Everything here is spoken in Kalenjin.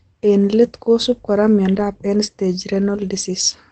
Eng' let kosub kora miondop End stage renal disease